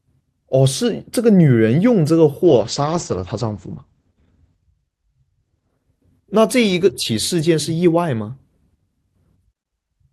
哦，是这个女人用这个祸杀死了她丈夫吗？那这一个起事件是意外吗？